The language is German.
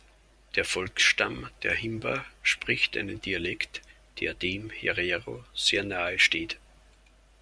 Der Volksstamm der Himba spricht einen Dialekt, der dem Herero sehr nahesteht.